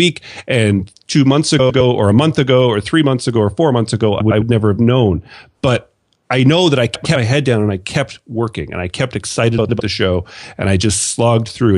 week. And two months ago, or a month ago, or three months ago, or four months ago, I would never have known. But I know that I kept my head down and I kept working and I kept excited about the show and I just slogged through.